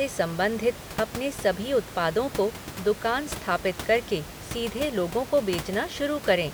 से सम्बंधित अपने सभी उत्पादों को, दुकान स्थापित कर के सीधे लोगों को बेचना शुरू करें।